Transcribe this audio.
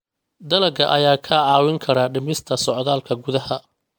Dalagga ayaa kaa caawin kara dhimista socdaalka gudaha.